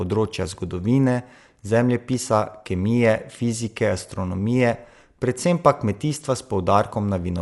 področja zgodovine, zemljepisa, kemije, fizike, astronomije, predvsem pa kmetijstva s poudarkom na